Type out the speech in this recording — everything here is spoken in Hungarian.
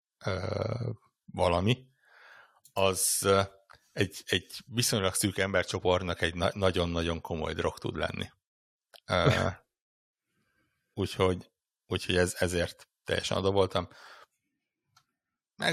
ö, valami, az egy, egy viszonylag szűk embercsoportnak egy nagyon-nagyon komoly drog tud lenni. Ö, úgyhogy úgyhogy ez, ezért teljesen oda voltam megmondom,